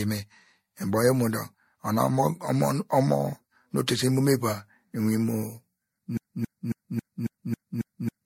me, ubo yor omo dor, ubo yor omo dor, omo, omo nu otesen imomu eva mu inulin imo nu